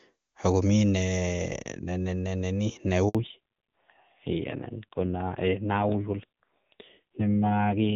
ako mii ne ne- ne- nenini ne uui, anan kona ee, na uui kole, ne makii